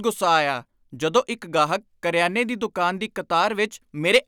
ਗੁੱਸਾ ਆਇਆ ਜਦੋਂ ਇੱਕ ਗਾਹਕ ਕਰਿਆਨੇ ਦੀ ਦੁਕਾਨ ਦੀ ਕਤਾਰ ਵਿੱਚ ਮੇਰੇ